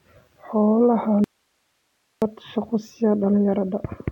Xoolaha shaqo siiya dhalinyarada.